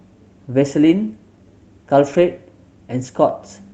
Vaselin Caltrate and Scott's